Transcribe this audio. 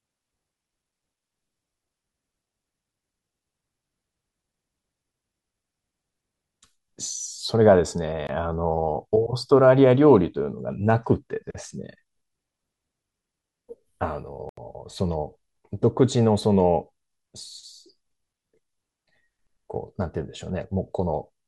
それがですね、あの、オーストラリア料理というのがなくてですね、あの、その、独自のその、すこう、なんて言うんでしょうね、もうこの、